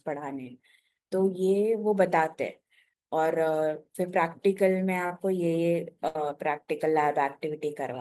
पढ़ाने हैं तो ये वो बताते हैं और अ, फिर प्रैक्टिकल में आपको ये ये प्रैक्टिकल लैब एक्टिविटी